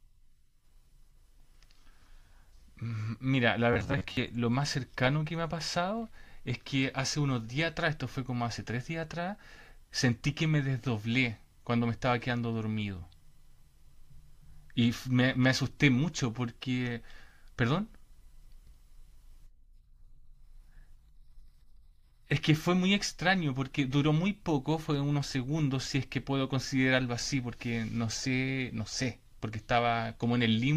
Mm, Mira, la verdad es que lo más cercano que me ha pasado es que hace unos días atrás, esto fue como hace tres días atrás, sentí que me desdoblé cuando me estaba quedando dormido. Y f- me, me asusté mucho porque... ¿Perdón? Es que fue muy extraño porque duró muy poco, fue unos segundos, si es que puedo considerarlo así, porque no sé, no sé, porque estaba como en el limbo